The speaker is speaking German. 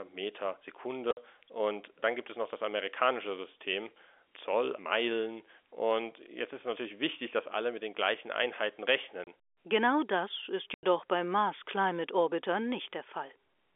Meter, Sekunde. Und dann gibt es noch das amerikanische System, Zoll, Meilen. Und jetzt ist es natürlich wichtig, dass alle mit den gleichen Einheiten rechnen. Genau das ist jedoch beim Mars Climate Orbiter nicht der Fall.